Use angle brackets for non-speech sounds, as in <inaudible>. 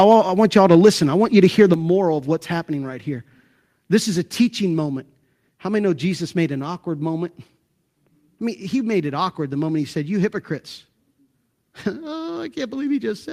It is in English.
I want y'all to listen. I want you to hear the moral of what's happening right here. This is a teaching moment. How many know Jesus made an awkward moment? I mean, he made it awkward the moment he said, You hypocrites. <laughs> oh, I can't believe he just said